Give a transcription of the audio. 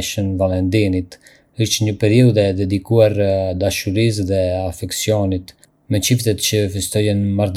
Shën Valentinit. Është një periudhë e dedikuar dashurisë dhe afeksionit, me çiftet që festojnë